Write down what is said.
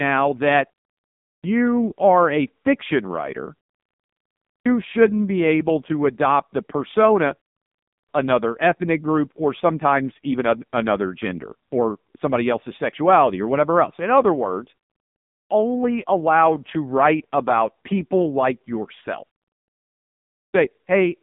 now that you are a fiction writer, you shouldn't be able to adopt the persona another ethnic group or sometimes even a, another gender or somebody else's sexuality or whatever else. In other words, only allowed to write about people like yourself. say, hey,